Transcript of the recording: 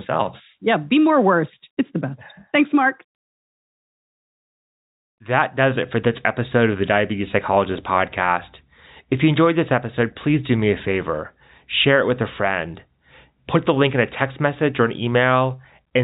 themselves. Yeah, be more worst. It's the best. Thanks, Mark. That does it for this episode of the Diabetes Psychologist Podcast. If you enjoyed this episode, please do me a favor share it with a friend, put the link in a text message or an email, and